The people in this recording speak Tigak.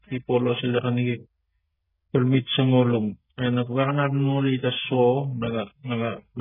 gipo losilax ina gi palmit sangaulung e nak vexanap noli ta so naga naga